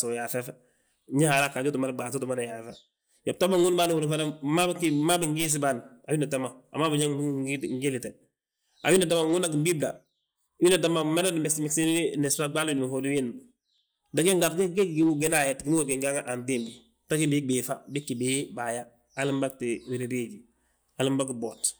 uyaaŧaŧ, ndi haalaa ggaaj uu ttin mada ɓaasa uu ttin mada yaaŧa. Iyoo, bta bo nwun hal gudi fana, mmabi, mmabi ngiisi bâan. A wina ta ma, a wi ma wi biñaŋ mbúŋ ngiislite, a wina ta ma win wuna gibibla, wina ta ma wi madana megesi megesini, nesba ɓaali wiindi ma, hódi wiindi ma. Mee ge gdaatu ge gí gina ayet, wi ma húri yaa wi janga antimbi, ta gí bii ɓéŧa, bii ggi bii baaya, hali mbatti hali mbagi bwoot